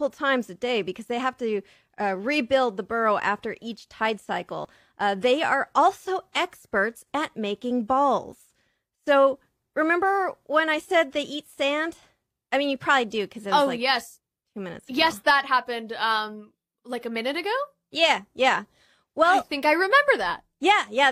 times a day because they have to uh, rebuild the burrow after each tide cycle. Uh, they are also experts at making balls. So remember when I said they eat sand? I mean, you probably do because it was oh, like yes. two minutes ago. Yes, that happened um, like a minute ago. Yeah, yeah. Well, I think I remember that. Yeah, yeah,